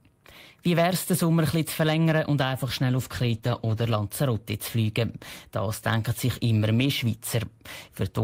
Wie wäre es, den Sommer ein bisschen zu verlängern und einfach schnell auf Kreta oder Lanzarote zu fliegen? Das denken sich immer mehr Schweizer. Für die